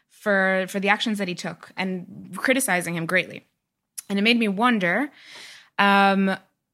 for for the actions that he took and criticizing him greatly, and it made me wonder. Um,